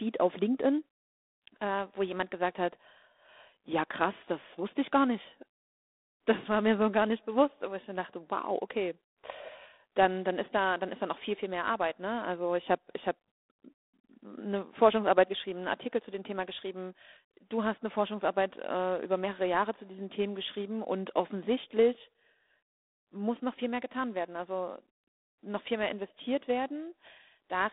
Feed auf LinkedIn, äh, wo jemand gesagt hat, ja krass, das wusste ich gar nicht. Das war mir so gar nicht bewusst, aber ich dachte, wow, okay. Dann, dann ist da, dann ist da noch viel, viel mehr Arbeit, ne? Also ich habe, ich habe eine Forschungsarbeit geschrieben, einen Artikel zu dem Thema geschrieben. Du hast eine Forschungsarbeit äh, über mehrere Jahre zu diesen Themen geschrieben und offensichtlich muss noch viel mehr getan werden. Also noch viel mehr investiert werden